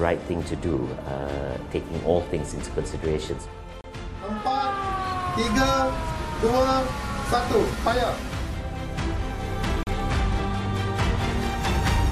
right thing to do, uh, taking all things into consideration. Empat, tiga, dua, satu, fire!